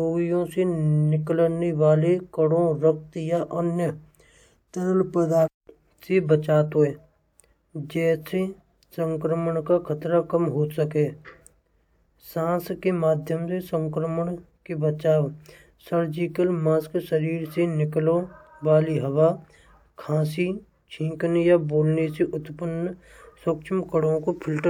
रोगियों से निकालने वाले करोड़ राख दिया। अन्य सरल पदार्थ से बचाते होत हय। जायसी संक्रमण का खतरा कम हो सके। साँस के माध्यम से के बचाव सर्जिकल मास के शरीर से निकालो वाली हवा खाँसे छींकनिया बोलने से उत्पन्न सूक्ष्म कणों को फिल्टर